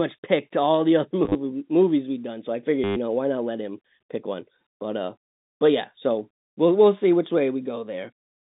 much picked all the other movie, movies we've done, so I figured you know why not let him pick one. But uh, but yeah, so we'll we'll see which way we go there.